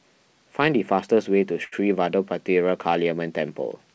find the fastest way to Sri Vadapathira Kaliamman Temple